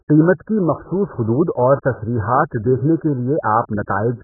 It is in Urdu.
قیمت کی مخصوص حدود اور تصریحات دیکھنے کے لئے آپ نتائج